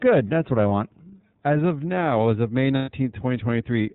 good, that's what I want. As of now, as of May 19th, 2023,